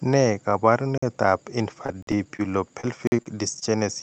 Ne kaabarunetap Infundibulopelvic dysgenesis?